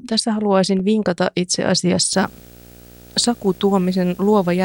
tässä haluaisin vinkata itse asiassa Saku Tuomisen Luova